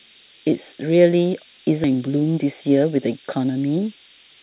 it's really isn't and gloom this year with the economy